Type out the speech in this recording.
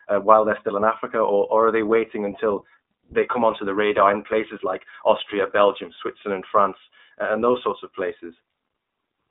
uh, while they're still in Africa, or, or are they waiting until they come onto the radar in places like Austria, Belgium, Switzerland, France, uh, and those sorts of places?